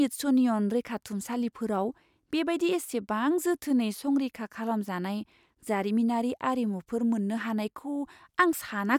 Smithsonian रैखाथुमसालिफोराव बेबायदि इसेबां जोथोनै संरैखा खालामजानाय जारिमिनारि आरिमुफोर मोन्नो हानायखौ आं